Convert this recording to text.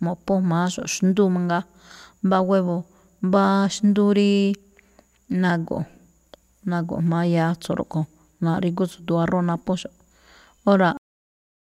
mo̱ꞌpho jma̱áxo̱ꞌ xndú mangaa, mbá huevo mbá xndú ríí nago̱ꞌ, nago̱ jma̱á yatso̱ róꞌkho̱, na̱rigu tsu̱du̱u̱ aróo naphóxo̱ꞌ. óra̱